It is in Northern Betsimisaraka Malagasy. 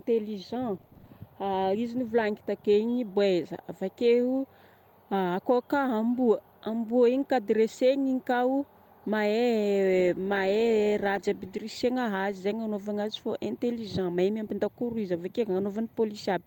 intelligent. Izy novaligniky takeo igny boeza .Avakeo ko ka amboa. Amboa igny ko dressegny ka o.Mahai mahai raha jiaby dressegna azy zegny agnanovagnazy fa intelligent fô intelligent. Mahai miambondakoro izy, avakeo koa agnanovan polisy aby